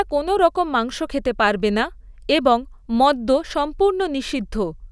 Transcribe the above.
কোনোরকম মাংস খেতে পারবে না এবং মদ্য সম্পূর্ণ নিষিদ্ধ।